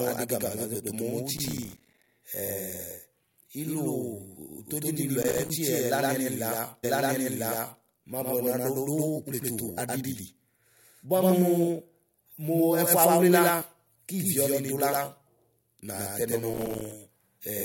nuu adigamɛ adukpetu mu utsii. Ilʋʋ utodʒi niluɛ utsiɛ laniɛ li la, mabuɛ nadu duu upkletu adili. Bua muu, mu ɛfuawli la kivi ɔnidu la naa tɛnu,